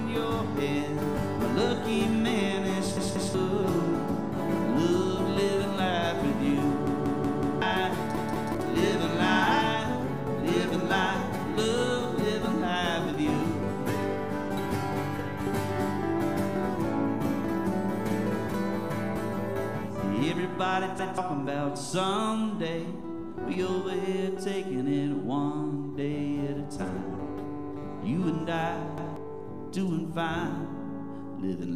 Everybody talking about someday. We over here taking it one day at a time. You and I doing fine, living